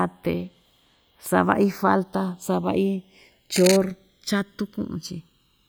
sate savaꞌi falta savaꞌi chor chatu kuꞌun‑chi